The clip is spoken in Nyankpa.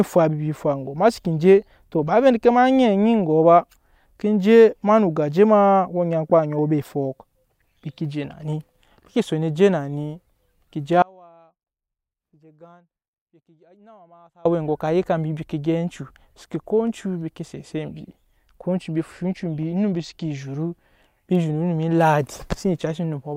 efwabi embi fwa egɔ ma seke je tɔ ba wai vɛ nike nyi anyi egɔ ba ke je ma no ogajema owɛ nyankpa ogɔ owɛ ambe efɔk embi ke je na ni mbi se son je na ni mbi e je we eŋgɔkɔ ka yika mbi embi ke gyɛp oncu seke ko oncu embi ween set eset mbi ko oncu mbi fusha oncu mbi fusha oncu mbi onum mbi seke zhuru mbi zhuru onum ladima sen yucasi onumpɔ